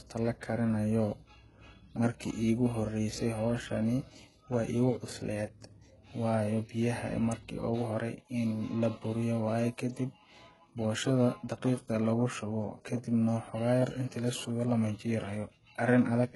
la karinayo ,marki iigu horeyse hawshani weey igu cusleed waayo biyaha marki oogu horay ini la buriyo waaye kadib booshada daqiiqda lagu shubo, kadibna wa xigaa yar inti la sugo la majiirayo ,arrin adag